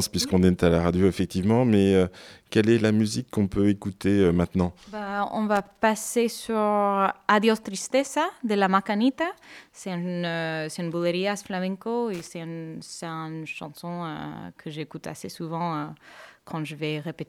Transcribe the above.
puisqu'on est à la radio, effectivement, mais euh, quelle est la musique qu'on peut écouter euh, maintenant bah, On va passer sur Adios Tristeza de la Macanita. C'est une, euh, flamenco et c'est une, chanson que j'écoute assez souvent quand je vais répéter